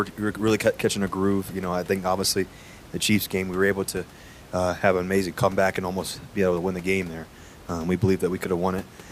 we're really catching a groove. You know, I think obviously the Chiefs game, we were able to uh, have an amazing comeback and almost be able to win the game there. Um, we believe that we could have won it.